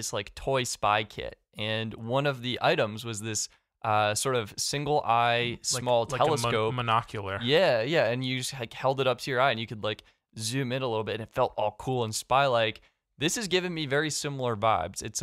this like toy spy kit, and one of the items was this uh, sort of single eye small like, telescope, like mon- monocular. Yeah, yeah, and you just, like held it up to your eye, and you could like zoom in a little bit, and it felt all cool and spy like. This is giving me very similar vibes. It's